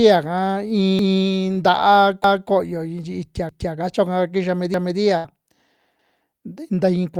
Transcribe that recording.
media'ka iin nta'a koyo ich- itia kacho'ka kixa mediya ntai nta iin kuva